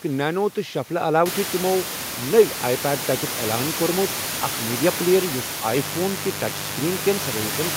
Nano تہٕ شفلہٕ علاوٕ چُھ تِمو نوِ آیی پاڑ ٹَچُک اعلان کوٚرمُت، أکھ میٖڈیا پٕلییر، یُس آیی فون کہِ ٹچ سٕکریٖن کیٚن صلٲحِیژن